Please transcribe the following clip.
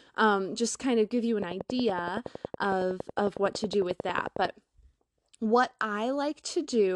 um, just kind of give you an idea of of what to do with that, but. What I like to do